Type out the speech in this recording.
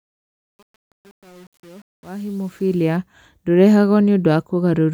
Mũrimũ ũngĩ ta ũcio, wa hemophilia, ndũrehagwo nĩ ũndũ wa kũgarũrũka